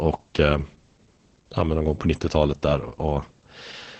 och eh, ja, men någon gång på 90-talet där. Och, och